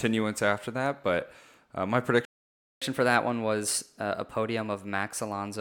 continuance after that. But uh, my prediction for that one was uh, a podium of Max Alonso